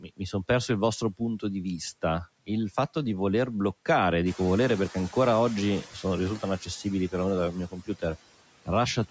mi, mi sono perso il vostro punto di vista, il fatto di voler bloccare, dico volere perché ancora oggi sono, risultano accessibili perlomeno dal mio computer Russia